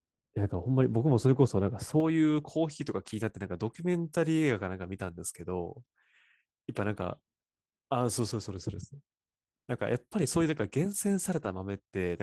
いやなんかほんまに僕もそれこそ、なんかそういうコーヒーとか聞いたって、なんかドキュメンタリー映画かなんか見たんですけど、やっぱなんか、あ、そうそう、それそれそれ。なんかやっぱりそういうなんか厳選された豆って、な